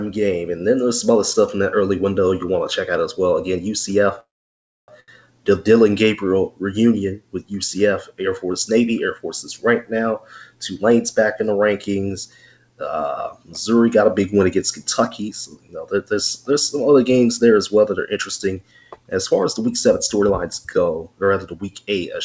game. And then there's some other stuff in that early window you want to check out as well. Again, UCF, the Dillon Gabriel reunion with UCF, Air Force Navy, Air Force is ranked now. Tulane's back in the rankings. Uh, Missouri got a big win against Kentucky, so you know there, there's there's some other games there as well that are interesting. As far as the week seven storylines go, or rather the week eight, I